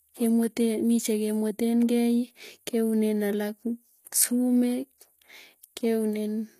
kemwete mii chekemwetenkei. Keunen alak sumek, keunen